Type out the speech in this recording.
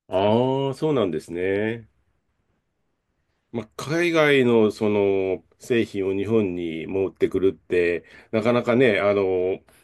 ああ、そうなんですね。まあ、海外のその製品を日本に持ってくるって、なかなかね、あの、